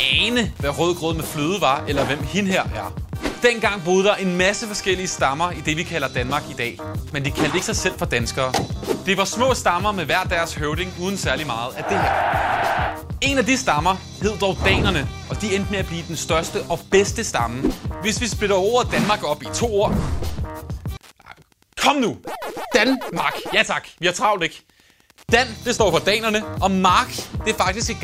ane, hvad rødgrød med fløde var, eller hvem hin her er. Dengang boede der en masse forskellige stammer i det, vi kalder Danmark i dag. Men de kaldte ikke sig selv for danskere. Det var små stammer med hver deres høvding, uden særlig meget af det her. En af de stammer hed dog danerne, og de endte med at blive den største og bedste stamme. Hvis vi splitter ordet Danmark op i to ord... Kom nu! Danmark! Ja tak, vi har travlt, ikke? Dan, det står for danerne, og mark, det er faktisk et